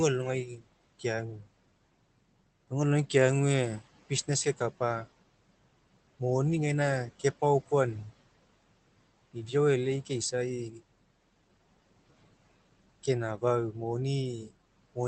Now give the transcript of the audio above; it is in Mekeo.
alogai keague, pagua alogai business kekapa moni gaina kepaopoania ifiao e'elei kaisai, kegafau moni